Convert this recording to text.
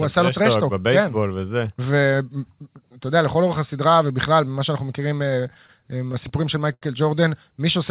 שם טרשטוק בבייסבול כן. וזה. ואתה יודע, לכל אורך הסדרה ובכלל, ממה שאנחנו מכירים אה, עם הסיפורים של מייקל ג'ורדן, מי שעושה